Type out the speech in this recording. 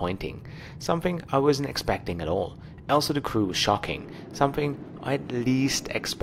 disappointing. Something I wasn't expecting at all. Also the crew was shocking, something I'd least expect